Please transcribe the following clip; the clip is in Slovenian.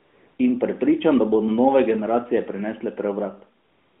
In prepričan, da bodo nove generacije prinesle preobrat.